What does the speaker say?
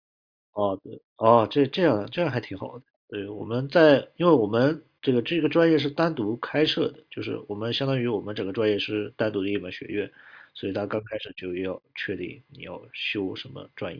哦，对，哦，这这样这样还挺好的。对，我们在，因为我们这个这个专业是单独开设的，就是我们相当于我们整个专业是单独的一门学院，所以他刚开始就要确定你要修什么专